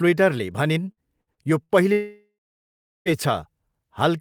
स्लुइटरले भनिन्, 'यो पहिले छ, हल्का